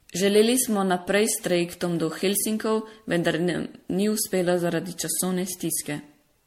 Želeli smo naprej s trajektom do Helsinkov, vendar nam ni uspelo zaradi časovne stiske.